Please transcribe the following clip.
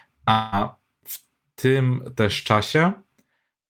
A tym też czasie